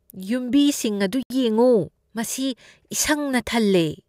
ꯌꯨꯝꯕꯤꯁꯤꯡ ꯑꯗꯨ ꯌꯦꯡꯉꯨ꯫ ꯃꯁꯤ ꯏꯁꯪꯅ ꯊꯜꯂꯦ꯫